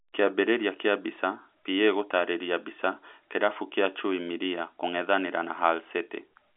Kĩambĩrĩria kĩa mbica, PA gũtarĩria mbica, kĩrabu kĩa Chui Milia kũng'ethanĩra na Hull City